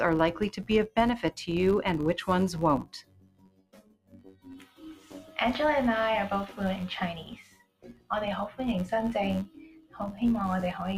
are likely to be of benefit to you and which ones won't. Angela and I are both fluent in Chinese. Chinese。我哋好歡迎新政，好希望我哋可以